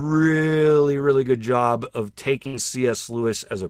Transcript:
really, really good job of taking C.S. Lewis as a